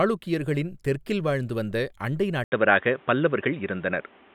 சாளுக்கியர்களின் தெற்கில் வாழ்ந்து வந்த அண்டை நாட்டவராக பல்லவர்கள் இருந்தனர்.